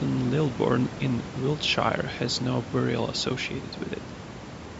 Lilbourne in Wiltshire has no burial associated with it.